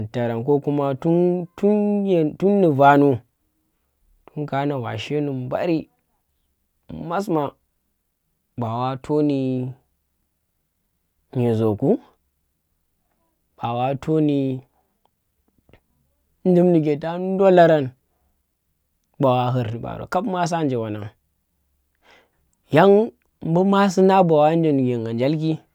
Ko kuma tu̱n tun yen tu̱n ndi vanu, tun kana wa shenu ɓari mas maa, ba wa to ndi nyezo ku, ba wa to ndi, njim ndi ke ta ndolarang, wa ghurti baro kab masa nje wan ngan. Yang mbu masi ngan ba anje ndike nga njelki,